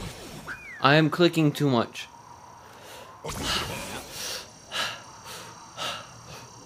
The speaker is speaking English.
I am clicking too much.